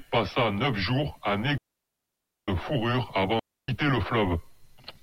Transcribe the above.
passa neuf jours à négocier de fourrures avant quitter le fleuve.